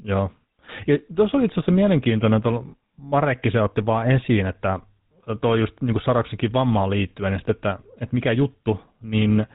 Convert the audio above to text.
joo. Ja tuossa oli itse asiassa mielenkiintoinen, että Marekki se otti vaan esiin, että tuo just niin kuin Saroksenkin vammaan liittyen, ja niin sitten, että, että mikä juttu, niin